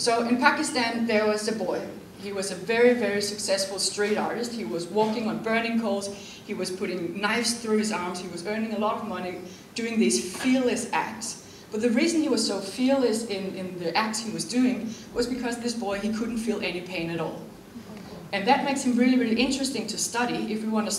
So in Pakistan, there was a boy he was a very, very successful street artist. He was walking on burning coals. He was putting knives through his arms. He was earning a lot of money doing these fearless acts. But the reason he was so fearless in, in the acts he was doing was because this boy, he couldn't feel any pain at all. And that makes him really, really interesting to study if we want to